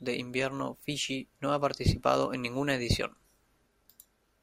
de Invierno Fiyi no ha participado en ninguna edición.